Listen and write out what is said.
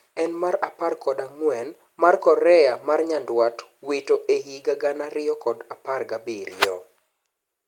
en mar apar kod ang'wen mar Korea mar nyandwat wito ehiga gana ariyo kod apar ga abirio